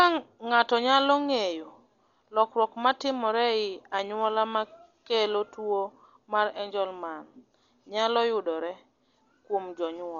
ng’ato nyalo ng’eyo, lokruok ma timore e anyuola ma kelo tuwo mar Angelman nyalo yudore kuom jonyuol."